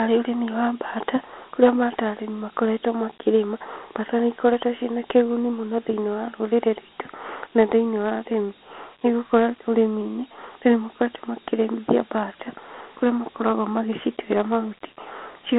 tarĩ ũrĩmi wa mbata, kũrĩa makoretwo makĩrĩma. Mbata nĩikoretwo ciĩna kĩguni mũno thĩini wa rũrĩrĩ rwitu, na thĩinĩ wa ũrĩmi; nĩgũkorwo ũrĩmi-inĩ andũ nĩmakoretwo makĩrĩmithia mbata kũrĩa makoragwo magĩcitera mahuti,